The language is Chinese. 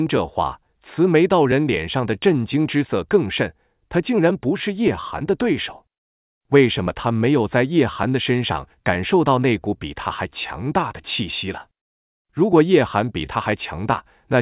这话，慈眉道人脸上的震惊之色更甚，他竟然不是叶寒的对手。为什么他没有在叶寒的身上感受到那股比他还强大的气息了？如果叶寒比他还强大，那